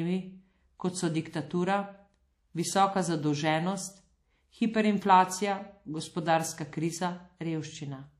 kot so diktatura, visoka zadolženost, hiperinflacija, gospodarska kriza, revščina.